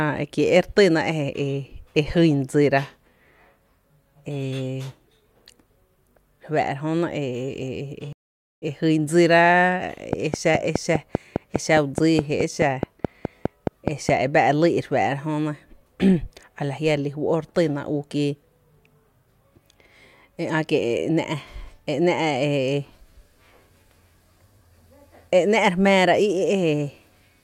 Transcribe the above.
Jää e re týna e kiee’ e jyn dsira ee re fáá’ra jö e e e e e jyn dsira e xa u dsíí’ e bⱥ e lýý’na, a la jia’ re lí fó’ re fⱥⱥ’ ra u jöñe, e e kí ‘ná’ e e e ná’ re jmⱥⱥra í’ e e